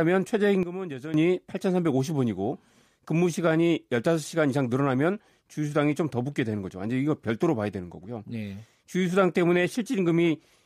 말하면 최저임금은 여전히 8,350원이고 근무 시간이 15시간 이상 늘어나면 주휴수당이 좀 더 붙게 되는 거죠. 완전 이거 별도로 봐야 되는 거고요. 예. 주휴수당 때문에 실질 임금이